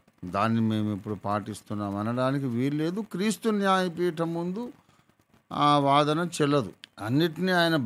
దాన్ని మేము ఇప్పుడు పాటిస్తున్నాం అనడానికి వీల్లేదు క్రీస్తు న్యాయపీఠం ముందు ఆ వాదన చెల్లదు అన్నిటినీ ఆయన